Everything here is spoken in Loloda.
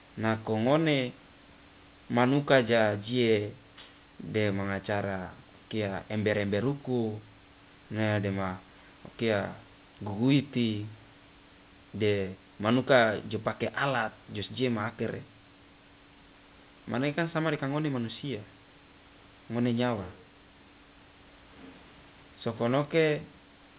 Nako ngone manuka ja je de manga cara okia ember ember uku dema okia guguiti de manuka jo pake alat josje ma akere mane kan sama de ka ngone manusia ngone nyawa sokonoke